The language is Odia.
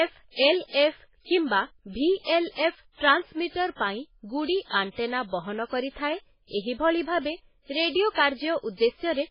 ଏଲ୍ଏଫ୍ କିମ୍ବା ଭିଏଲ୍ଏଫ୍ ଟ୍ରାନ୍ସମିଟର୍ ପାଇଁ ଗୁଡ଼ି ଆଣ୍ଟେନା ବହନ କରିଥାଏ, ଏହି ଭଳି ଭାବେ ରେଡିଓ କାର୍ଯ୍ୟ ଉଦ୍ଦେଶ୍ୟରେ